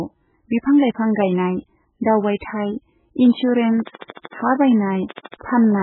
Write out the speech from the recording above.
बिफां लाइफां गायनाय, दावबायथाय, इनस्युरेन्स, हा बायनाय फाननाय